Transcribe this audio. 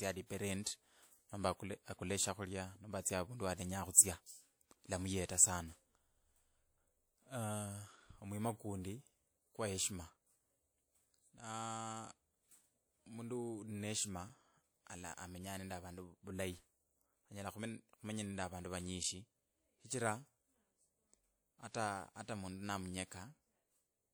alipwe rent nomba akule eshakhulya nomba atsye avundu walenyanga okhutsya lamuyeta sana aah omwima kundi kwa eshima aa mundu uline eshima amenyanga na avandu ovulayi onyela khumenya na avandu ovulayi, onyela khumenya na avandu vanyishi shichira hata a. mundu namunyeka